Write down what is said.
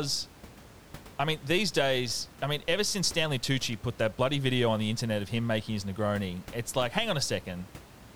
I mean these days, I mean ever since Stanley Tucci put that bloody video on the internet of him making his Negroni, it's like hang on a second,